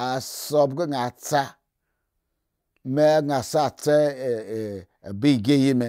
a se obgo gan tsa me gan ba giyime